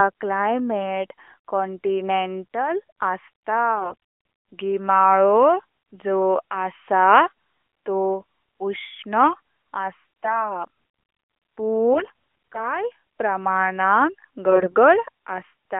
Climate continental आस्ता। गिमाळो जो आसा तो ऊष्ण आस्ता, पण काय प्रमाणां गडगड आस्ता